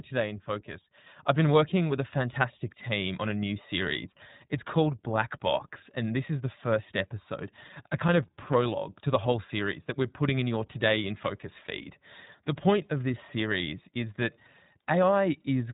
Today in Focus, I've been working with a fantastic team on a new series. It's called Black Box, and this is the first episode, a kind of prologue to the whole series that we're putting in your Today in Focus feed. The point of this series is that AI is